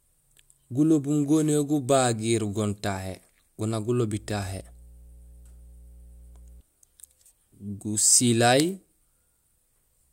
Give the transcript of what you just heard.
gulobuum goniyee gubagiir gon tahé. Gon na gulobi tahé: gusilay,